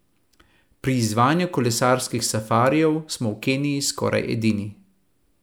Pri izvajanju kolesarskih safarijev smo v Keniji skoraj edini.